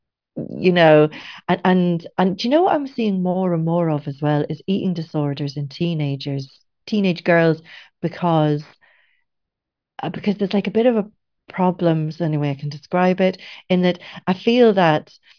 You know, and and and do you know what I'm seeing more and more of as well is eating disorders in teenagers, teenage girls, because uh, because there's like a bit of a problems so any way I can describe it in that I feel that